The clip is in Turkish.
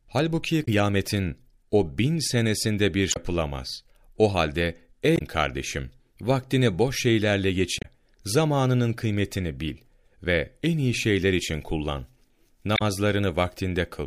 Halbuki kıyametin o bin senesinde bir yapılamaz. O halde ey kardeşim, vaktini boş şeylerle geçirme. Zamanının kıymetini bil ve en iyi şeyler için kullan. Namazlarını vaktinde kıl.